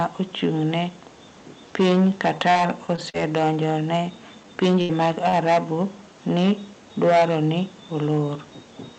ma ochung'ne piny Qatar osedonjo pinje mag Arabu ni dwaro ni olor.